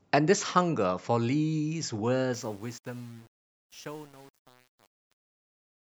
and this hunger for Lee's words of wisdom show no signs of abating